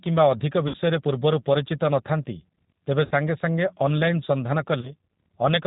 କିମ୍ବା ଅଧିକ ବିଷୟରେ ପୂର୍ବରୁ ପରିଚିତ ନଥାନ୍ତି, ତେବେ ସାଙ୍ଗେସାଙ୍ଗେ ଅନ୍‌ଲାଇନ୍‌‌ ସନ୍ଧାନ କଲେ ଅନେକ